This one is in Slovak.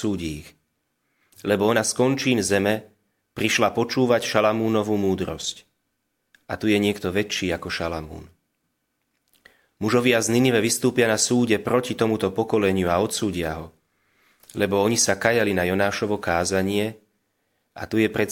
odsúdi ich, lebo ona z končín zeme prišla počúvať Šalamúnovú múdrosť. A tu je niekto väčší ako Šalamún. Mužovia z Ninive vystúpia na súde proti tomuto pokoleniu a odsúdia ho, lebo oni sa kajali na Jonášovo kázanie a tu je predsa